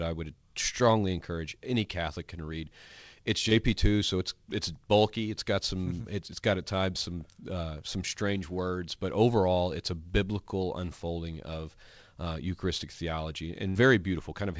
I would strongly encourage any Catholic can read. It's JP2, so it's it's bulky. It's got some it's, it's got at times some uh, some strange words, but overall it's a biblical unfolding of uh, Eucharistic theology and very beautiful, kind of